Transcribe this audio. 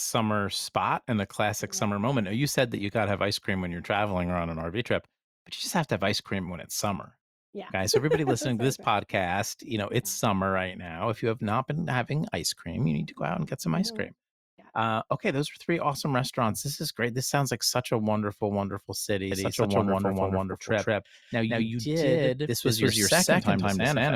summer spot and a classic yeah. summer moment. you said that you got to have ice cream when you're traveling or on an RV trip, but you just have to have ice cream when it's summer. Yeah. Guys, so everybody listening to this podcast, you know, it's yeah. summer right now. If you have not been having ice cream, you need to go out and get some ice mm-hmm. cream uh, okay, those are three awesome restaurants. This is great. This sounds like such a wonderful, wonderful city, such a wonderful, wonderful trip. Now, you did, this was your second time to Santa